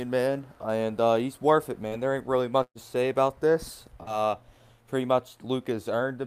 man, and uh, he's worth it, man. There ain't really much to say about this. Uh, pretty much Luka has earned the